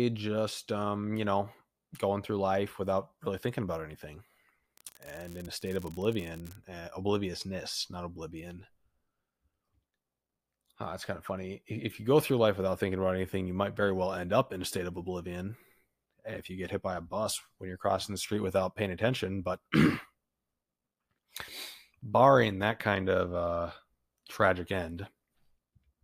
just um, you know going through life without really thinking about anything and in a state of oblivion uh, obliviousness not oblivion uh, that's kind of funny if you go through life without thinking about anything you might very well end up in a state of oblivion if you get hit by a bus when you're crossing the street without paying attention but barring that kind of uh, tragic end